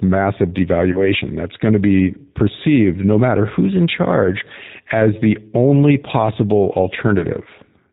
massive devaluation. That's going to be perceived, no matter who's in charge, as the only possible alternative.